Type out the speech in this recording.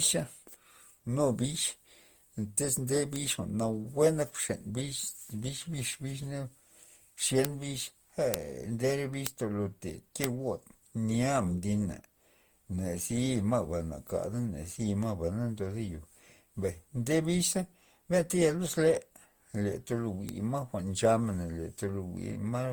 za nu bix tyz nde bix nawue nak bxen bix bix- bix- bixna xyen bix eer ndere bix tolo ke god mdin nya mdina, na zi ma'ba ngada nazi ma' na ndoda yo mbay nde bix za benta ya luz le le tolo jwi' re jwa'n nchamena tolo jwi' ma re